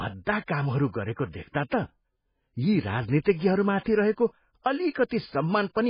भद्दा कामहरू गरेको देख्दा त यी राजनितिज्ञहरूमाथि रहेको अलिकति सम्मान पनि